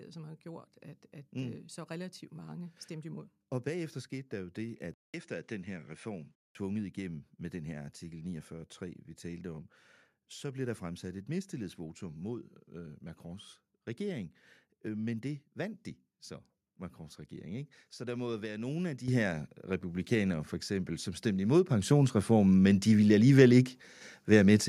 som har gjort, at, at mm. øh, så relativt mange stemte imod. Og bagefter skete der jo det, at efter at den her reform blev tvunget igennem med den her artikel 49.3, vi talte om, så blev der fremsat et mistillidsvotum mod øh, Macrons regering. Øh, men det vandt de så, Macrons regering. Ikke? Så der må være nogle af de her republikanere, for eksempel, som stemte imod pensionsreformen, men de ville alligevel ikke være med til